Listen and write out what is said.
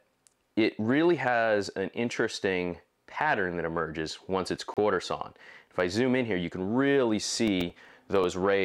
it really has an interesting pattern that emerges once it's quarter sawn. If I zoom in here, you can really see those rays